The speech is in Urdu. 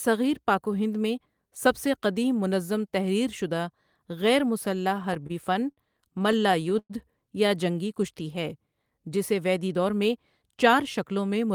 برصغیر پاک و ہند میں سب سے قدیم منظم تحریر شدہ غیر مسلح حربی فن ملّہ یدھ یا جنگی کشتی ہے، جسے ویدی دور میں چار شکلوں میں